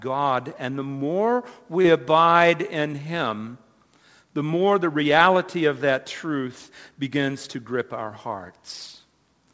God. And the more we abide in Him, the more the reality of that truth begins to grip our hearts.